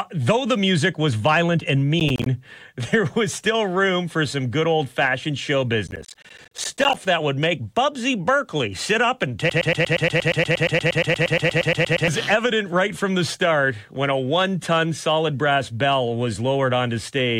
though the music was violent and mean, there was still room for some good old-fashioned show business. Stuff that would make Busby Berkeley sit up and take was evident right from the start when a one ton solid brass bell was lowered onto stage,